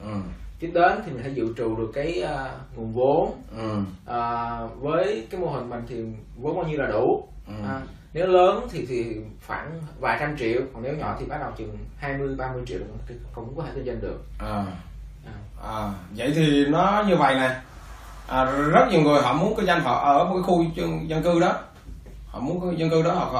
ừ tiếp đến thì mình phải dự trù được cái uh, nguồn vốn ừ. uh, với cái mô hình mình thì vốn bao nhiêu là đủ ừ. uh, nếu lớn thì thì khoảng vài trăm triệu còn nếu nhỏ thì bắt đầu chừng 20 30 triệu thì cũng có thể kinh doanh được à. À. À, vậy thì nó như vậy này à, rất nhiều người họ muốn kinh doanh họ ở một cái khu dân, cư đó họ muốn cái dân cư đó họ